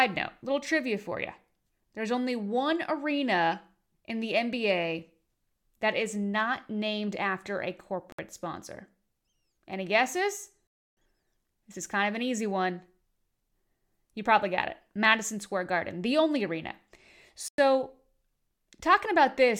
note, little trivia for you. There's only one arena in the NBA that is not named after a corporate sponsor. Any guesses? This is kind of an easy one. You probably got it. Madison Square Garden, the only arena. So, talking about this